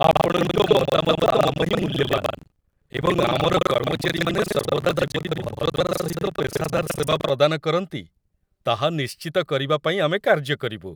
ଆପଣଙ୍କ ମତାମତ ଆମପାଇଁ ମୂଲ୍ୟବାନ, ଏବଂ ଆମର କର୍ମଚାରୀମାନେ ସର୍ବଦା ଯେପରି ଭଦ୍ରତାର ସହିତ ପେସାଦାର ସେବା ପ୍ରଦାନ କରନ୍ତି, ତାହା ନିଶ୍ଚିତ କରିବା ପାଇଁ ଆମେ କାର୍ଯ୍ୟ କରିବୁ।